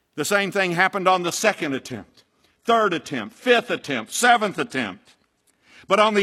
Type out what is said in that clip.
The same thing happened on the second attempt, third attempt, fifth attempt, seventh attempt. But on the